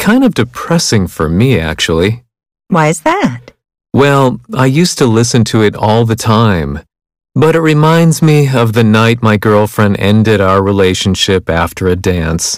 kind of depressing for me, actually. Why is that? Well, I used to listen to it all the time. But it reminds me of the night my girlfriend ended our relationship after a dance.